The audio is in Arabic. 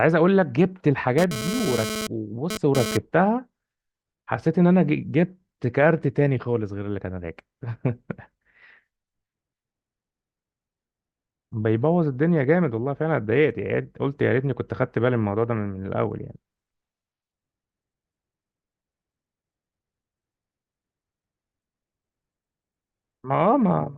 عايز اقول لك جبت الحاجات دي ورك... وبص وركبتها حسيت ان انا ج- جبت كارت تاني خالص غير اللي كان راكب بيبوظ الدنيا جامد والله فعلا اتضايقت يا ريت- قلت يا ريتني كنت خدت بالي من الموضوع ده من من الاول يعني ما اه ما